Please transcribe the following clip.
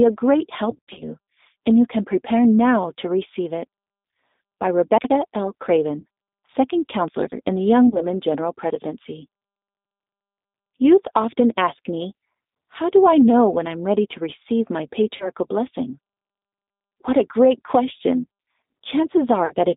a great help to you, and you can prepare now to receive it. By Rebecca L. Craven, Second Counselor in the Young Women General Presidency. Youth often ask me, How do I know when I'm ready to receive my patriarchal blessing? What a great question! Chances are that if